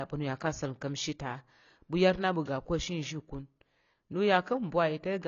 ɓu ɓu ya ka̱ sa̱l ukamshita a bu yar na ɓu ga ka̱ shi zhi ikun nya ka̱ mbwai te